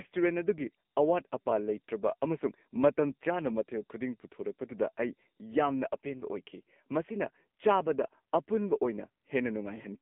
restaurant ꯑꯗꯨꯒꯤ ꯑꯋꯥꯠ-ꯑꯄꯥ ꯂꯩꯇ꯭ꯔꯕ ꯑꯃꯁꯨꯡ ꯃꯇꯝꯆꯥꯅ ꯃꯊꯦꯜ ꯈꯨꯗꯤꯡ ꯄꯨꯊꯣꯔꯛꯄꯗꯨꯗ ꯑꯩ ꯌꯥꯝꯅ ꯑꯄꯦꯟꯕ ꯑꯣꯏꯈꯤ; ꯃꯁꯤꯅ ꯆꯥꯕꯗ ꯑꯄꯨꯟꯕ ꯑꯣꯏꯅ ꯍꯦꯟꯅ ꯅꯨꯡꯉꯥꯏꯍꯟꯈꯤ